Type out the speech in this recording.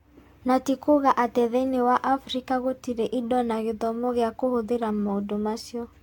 Na ti kuuga atĩ thĩinĩ wa Afrika gũtirĩ indo na gĩthomo gĩa kũhũthĩra maũndũ macio.